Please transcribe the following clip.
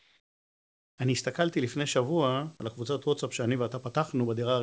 אני הסתכלתי לפני שבוע על הקבוצת וואטסאפ שאני ואתה פתחנו בדירה